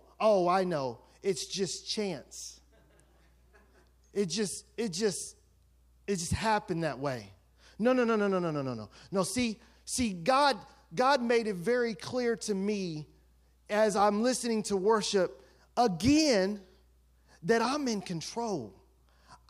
oh, I know. It's just chance. It just, it just, it just happened that way. No, no, no, no, no, no, no, no, no. No, see, see, God, God made it very clear to me as I'm listening to worship again that I'm in control.